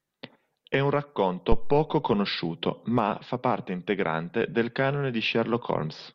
È un racconto poco conosciuto, ma fa parte integrante del canone di Sherlock Holmes.